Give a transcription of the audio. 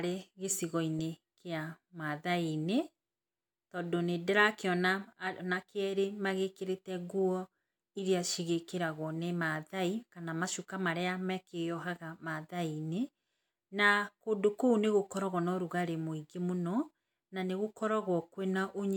arĩ gĩcigo-inĩ kĩa mathaai-inĩ, tondũ nĩ ndĩrakĩona anake erĩ magĩkĩrĩte nguo iria cigĩkĩragwo nĩ maathai, kana macuka marĩa makĩyohaga mathaai-inĩ. Na kũndũ kũu nĩgũkoragwo na ũrugarĩ mũingĩ mũno na nĩgũkoragwo kũrĩ na